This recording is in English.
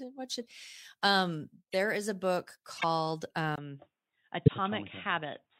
uh, what should, um, there is a book called um, Atomic, Atomic Habits. Habits